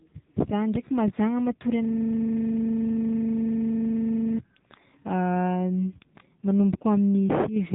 Za ndraiky mazàgna matory e, manomboko amin'ny sivy